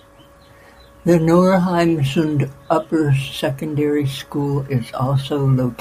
The Norheimsund Upper Secondary School is also located